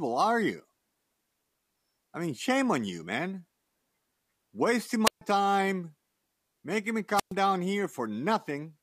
are you? I mean, shame on you, man. Wasting my time, making me come down here for nothing,